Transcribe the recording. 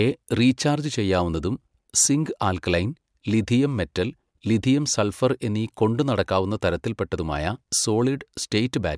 A, recharge ചെയ്യാവുന്നതും, zinc alkaline, lithium metal, lithium sulphur എന്നീ കൊണ്ടുനടക്കാവുന്ന തരത്തിൽപ്പെട്ടതുമായ സോളിഡ് സ്റ്റേറ്റ്